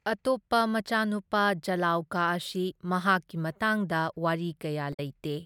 ꯑꯇꯣꯞꯄ ꯃꯆꯥꯅꯨꯄꯥ ꯖꯂꯥꯎꯀꯥ ꯑꯁꯤ ꯃꯍꯥꯛꯒꯤ ꯃꯇꯥꯡꯇ ꯋꯥꯔꯤ ꯀꯌꯥ ꯂꯩꯇꯦ꯫